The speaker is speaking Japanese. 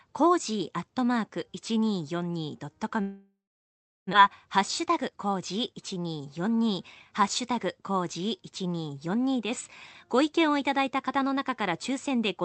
コージーアットマーク 1242.com。は、ハッシュタグコージー1242、ハッシュタグコージー1242です。ご意見をいただいた方の中から抽選で5